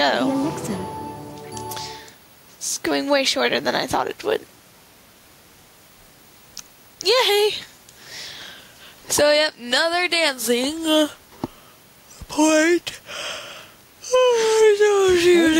go. It's going way shorter than I thought it would. Yay! So, yep, another dancing point. Oh, i you